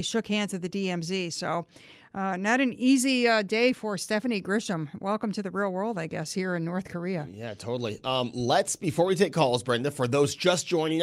shook hands at the DMZ. So uh, not an easy uh, day for Stephanie Grisham. Welcome to the real world, I guess, here in North Korea. Yeah, totally. Um, let's, before we take calls, Brenda, for those just joining